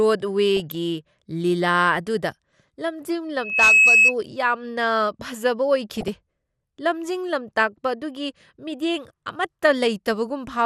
ꯕ꯭ꯔꯣꯗꯋꯦꯒꯤ ꯂꯤꯂꯥ ꯑꯗꯨꯗ ꯂꯝꯖꯤꯡ ꯂꯝꯇꯥꯛꯄ ꯑꯗꯨ ꯌꯥꯝꯅ ꯐꯖꯕ ꯑꯣꯏꯈꯤꯗꯦ꯫ ꯂꯝꯖꯤꯡ ꯂꯝꯇꯥꯛꯄ ꯑꯗꯨꯒꯤ ꯃꯤꯠꯌꯦꯡ ꯑꯃꯇ ꯂꯩꯇꯕꯒꯨꯝ